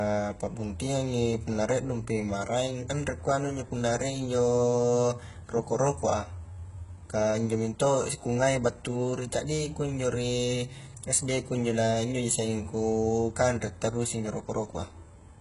pa buntingangi punna rie dumpi maraeng anre kuanu injo punna rie injo roko-rokoa ka injo minto kungai battu ri caddiku injo ri sd ku injo, na injo ji sanging ku kanre tarrusi injo roko-roko a.